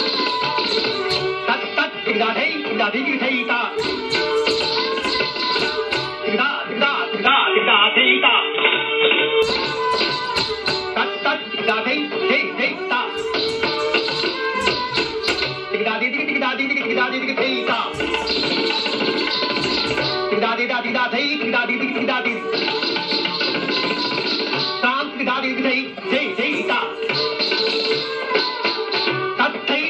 तत तत टिकदा ठई दादी की ठईता टिकदा टिकदा टिकदा टिकदा ठईता तत तत टिकदा ठई ठई ठईता टिकदा दीदी की टिकदा दीदी की टिकदा दीदी की ठईता टिकदा दीदा दीदा ठई टिकदा दीदी की टिकदा दीदी शांत टिकदा दीदी ठई ठई ठईता